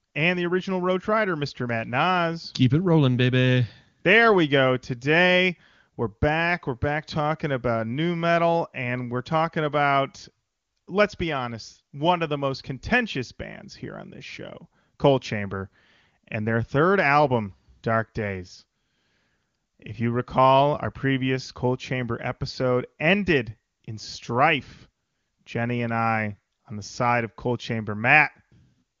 And the original Roach Rider, Mr. Matt Naas. Keep it rolling, baby. There we go. Today, we're back. We're back talking about nu metal, and we're talking about, let's be honest, one of the most contentious bands here on this show, Coal Chamber, and their third album, Dark Days. If you recall, our previous coal chamber episode ended in strife. Jenny and I on the side of coal chamber Matt